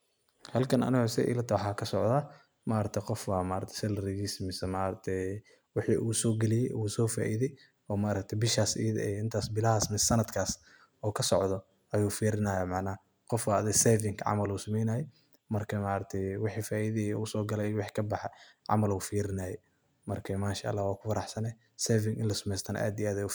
Halkan Anika setha elatahaay waxa kasocdah, maaragtay Qoof salary kisa isticmalaya maaragtay wixi oo sogaliye waxu faaithay maargtahay beshasi eyadi eeh intaas beelahas iyo santkass oo kasocdoh ayu feerinaya macanaha Qoof Aya saving macanaha oo lo sameeynay marka maaragtay wixi faitho iyo u sokali iyo wixi kabaxay caml ayu feerinaya marka manshaalah wanku faraxsanahay sethasi ini la sameeystoh aad iyo aad Aya u